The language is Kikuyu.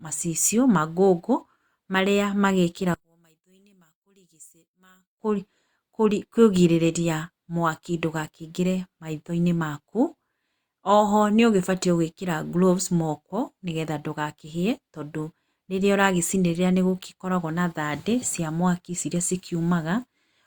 macicio ma ngũngũ marĩa magĩkĩragwo maitho -inĩ makũrigicĩ makĩrigĩrĩria mwaki ndũgakĩingere maitho -inĩ maku. Oho nĩũgĩbatiĩ gwĩkĩra gloves moko nĩgetha ndũgakĩhĩe tondũ rĩrĩa ũragĩcinĩrĩra nĩgũkoragwo na thandĩ cia mwaki irĩa cikiumaga